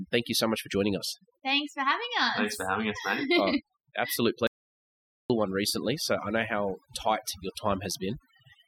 thank you so much for joining us. Thanks for having us. Thanks for having us, mate. oh, absolute pleasure. little one recently, so I know how tight your time has been.